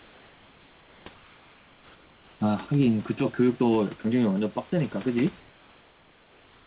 아, 하긴 그쪽 교육도 경쟁이 완전 빡세니까, 그지?